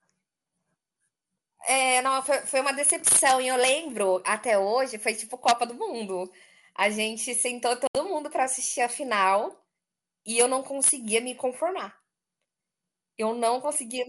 é, não, foi, foi uma decepção. E eu lembro, até hoje, foi tipo Copa do Mundo. A gente sentou todo mundo para assistir a final e eu não conseguia me conformar. Eu não conseguia